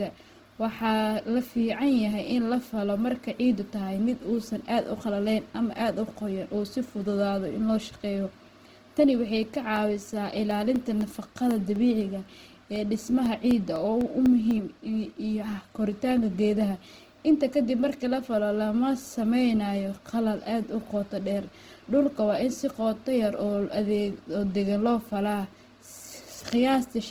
Waxaa la fiican yahay in la falo marka ay ciiddu tahay mid uusan aad u qallaleyn ama aad u qoyan oo sii fududaado in loo shaqeeyo .Tani waxeey ka cawisaa ilaalinta nafaqada dabiciga ee dhismaha cidda oo u muhiim ,iyo korotaanka geedaha ,inta kadib marki la falo lama sameynaayo qallal aad u qoota dheer. Qallaka waa in si qoota yar oo dagan loo falaa ,qiyastii